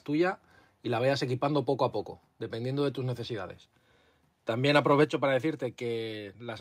tuya y la vayas equipando poco a poco, dependiendo de tus necesidades. También aprovecho para decirte que las